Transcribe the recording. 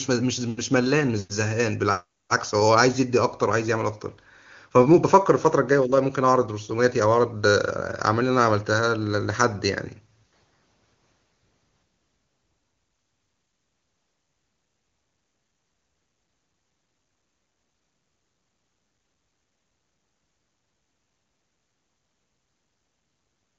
مش مش ملان مش زهقان بالعكس هو عايز يدي اكتر وعايز يعمل اكتر فبفكر الفتره الجايه والله ممكن اعرض رسوماتي او اعرض آه، اعمال اللي انا عملتها ل- لحد يعني